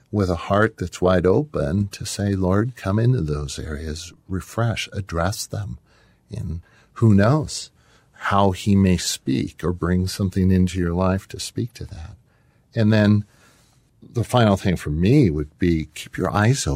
with a heart that's wide open to say, Lord, come into those areas, refresh, address them. And who knows how He may speak or bring something into your life to speak to that. And then the final thing for me would be keep your eyes